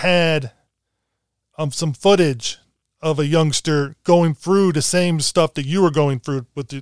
had um, some footage of a youngster going through the same stuff that you were going through with